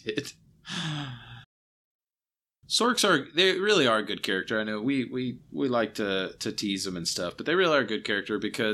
needed. Sorks are they really are a good character. I know we we we like to to tease them and stuff, but they really are a good character because